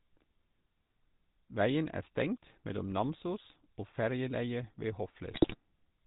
- Veien er stengt mellom Namsos og ferjeleiet ved Hofles.